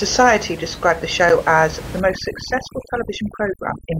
society described the show as "the most successful television programme in